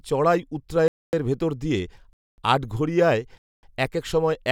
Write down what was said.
চড়াই উৎড়াইয়ের ভেতর দিয়ে আটঘরিয়ায় একেক সময়